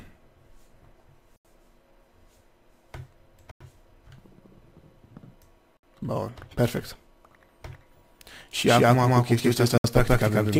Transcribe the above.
Bun, perfect. Și acum cu chestiuța asta practic avem